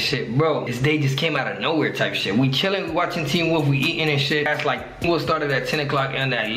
shit. Bro, this day just came out of nowhere type shit. We chilling, we watching Teen Wolf, we eating and shit. That's like, we started at 10 o'clock and at